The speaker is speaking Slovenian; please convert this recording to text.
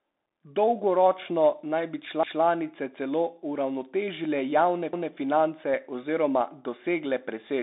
Dolgoročno naj bi članice celo uravnotežile javne finance oziroma dosegle